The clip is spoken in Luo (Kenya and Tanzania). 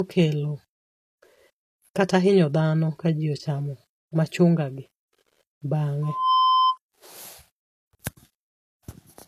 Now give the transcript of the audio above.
kelo kata hinyo dhano ka ji pochamo machunga gi bange